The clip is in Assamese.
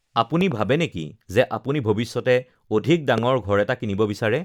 আপুনি ভাৱে নেকি যে আপুনি ভৱিষ্যতে অধিক ডাঙৰ ঘৰ এটা কিনিব বিচাৰে?